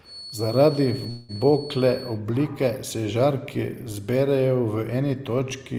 Zaradi vbokle oblike se žarki zberejo v eni točki